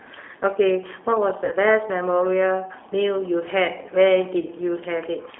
okay what was the best memorial meal you had where did you have it